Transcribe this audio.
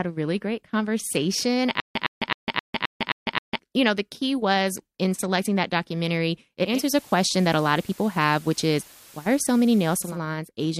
a really great conversation you know, the key was in selecting that documentary, it answers a question that a lot of people have, which is why are so many nail salons Asian